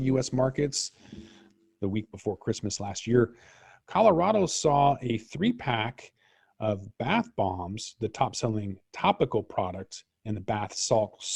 US markets the week before Christmas last year. Colorado saw a three pack of bath bombs, the top selling topical product in the bath salt